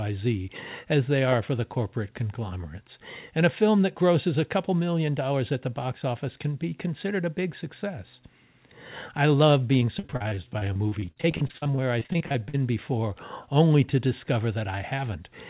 XYZ as they are for the corporate conglomerates. And a film that grosses a couple million dollars at the box office can be considered a big success. I love being surprised by a movie, taken somewhere I think I've been before, only to discover that I haven't,